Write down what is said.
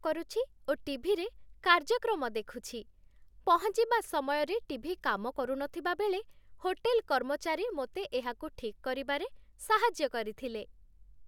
କରୁଛି ଓ ଟି.ଭି.ରେ କାର୍ଯ୍ୟକ୍ରମ ଦେଖୁଛି ପହଞ୍ଚିବା ସମୟରେ ଟି.ଭି. କାମ କରୁନଥିବା ବେଳେ ହୋଟେଲ୍ କର୍ମଚାରୀ ମୋତେ ଏହାକୁ ଠିକ୍ କରିବାରେ ସାହାଯ୍ୟ କରିଥିଲେ।